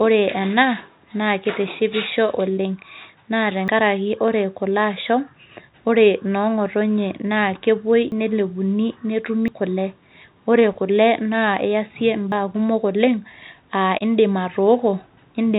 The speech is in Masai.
oree ena naa kitishipisho oleng. naa tenkaraki ore kulo asho, ore noo ngotonye naa kepuoi nelepuni kule. ore kule na idim aitaasa baa kumok oleng, idim atooko, idim